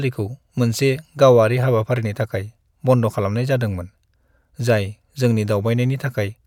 मोनसे गावारि हाबाफारिनि थाखाय बन्द खालामनाय जादोंमोन, जाय जोंनि दावबायनायनि थाखाय